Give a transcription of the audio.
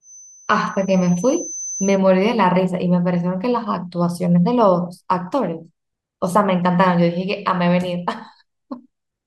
hasta que me fui, me morí de la risa y me parecieron que las actuaciones de los actores, o sea, me encantaron. Yo dije que amé venir.